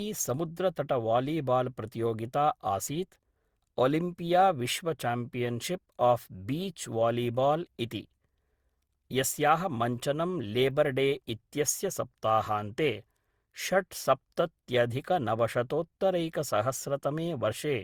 समुद्रतटवालीबाल्प्रतियोगिता आसीत् ओलिम्पियाविश्वचाम्पियन्शिप् of beach volleyball इति, यस्याः मञ्चनं लेबर् डे इत्यस्य सप्ताहान्ते, षड्सप्तत्यधिकनवशतोत्तरैकसहस्रतमे वर्षे,